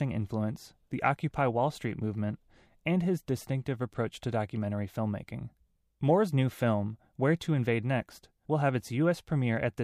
influence, the Occupy Wall Street movement, and his distinctive approach to documentary filmmaking. Moore's new film, Where to Invade Next, will have its US premiere at